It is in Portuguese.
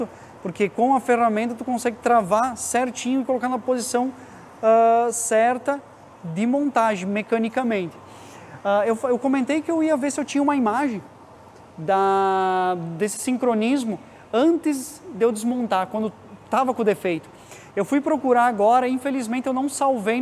Porque com a ferramenta tu consegue travar certinho e colocar na posição uh, certa de montagem mecanicamente. Uh, eu, eu comentei que eu ia ver se eu tinha uma imagem da, desse sincronismo antes de eu desmontar, quando estava com defeito. Eu fui procurar agora, infelizmente eu não salvei